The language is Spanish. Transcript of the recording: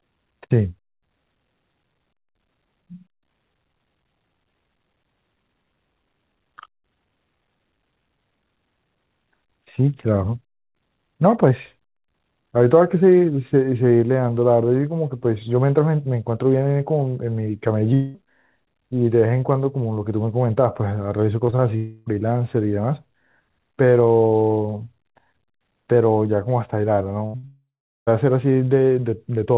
Sí, sí, claro. No, pues, ahorita hay que seguir, se- seguirle dando la verdad. Yo como que pues yo mientras me, me encuentro bien en, como en mi camellito y de vez en cuando como lo que tú me comentabas, pues realizo cosas así freelancer y demás, pero, pero ya como hasta hilar, ¿no? hacer así de, de, de